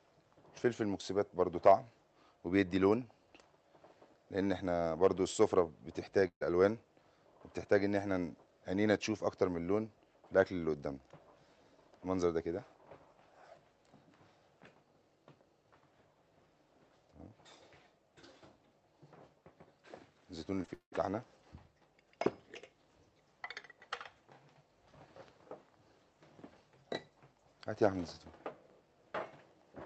فلفل مكسبات برضو طعم وبيدي لون لان احنا برضو السفره بتحتاج الالوان وبتحتاج ان احنا عينينا تشوف اكتر من لون في الاكل اللي قدامنا المنظر ده كده زيتون الفيليه بتاعنا هات يا احمد الزيتون